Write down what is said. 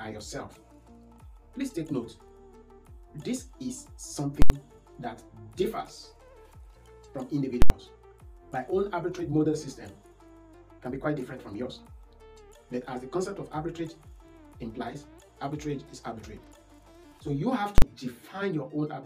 by yourself. Please take note, this is something that differs from individuals. My own arbitrage model system can be quite different from yours. But as the concept of arbitrage implies, arbitrage is arbitrary. So you have to define your own